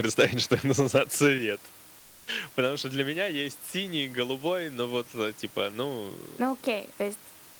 представить, что это за цвет. Потому что для меня есть синий, голубой, но вот э, типа, ну... Ну окей, то есть